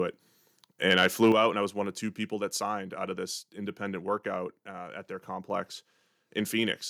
it." and I flew out and I was one of two people that signed out of this independent workout uh, at their complex in Phoenix.